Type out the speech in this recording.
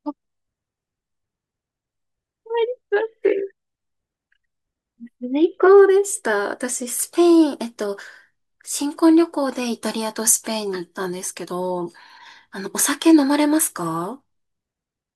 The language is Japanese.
最高でした。私、スペイン、えっと、新婚旅行でイタリアとスペインに行ったんですけど、あの、お酒飲まれますか